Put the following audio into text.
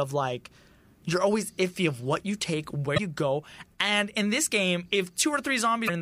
of like, you're always iffy of what you take, where you go. And in this game, if two or three zombies in